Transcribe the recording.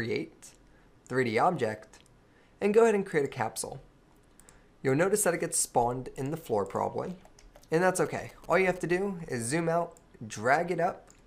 Create, 3D Object, and go ahead and create a capsule. You'll notice that it gets spawned in the floor probably, and that's okay. All you have to do is zoom out, drag it up,